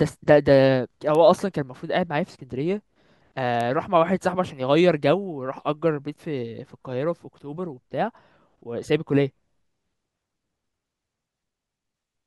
ده ده ده هو اصلا كان المفروض قاعد معايا في اسكندريه آه راح مع واحد صاحبه عشان يغير جو وراح اجر بيت في في القاهره في اكتوبر وبتاع وسايب الكليه